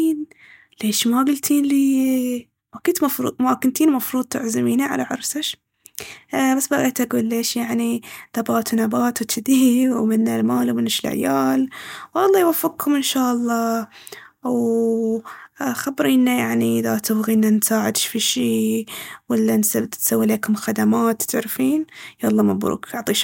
ليش ما قلتين ليي؟ ما كنت مفروض- ما كنتين مفروض تعزميني على عرسش؟ أ- بس بغيت أقول ليش يعني ثبات ونبات وجذي ومنه المال ومنش العيال. والله يوفقكم انشالله، ووو خبرينا يعني اذا تبغينا نساعدش في شي ولا نس- نسوي ليكم خدمات تعرفين؟ يالله مبروك، يعطيش